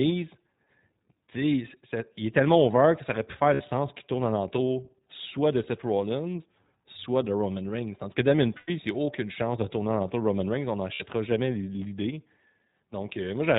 valise. tu il est tellement over que ça aurait pu faire sens qu'il tourne en entour soit de Seth Rollins, soit de Roman Reigns. Tandis que Damien Priest, il n'y a aucune chance de tourner en entour de Roman Reigns. On n'achètera jamais l'idée. Donc, euh, moi, j'aurais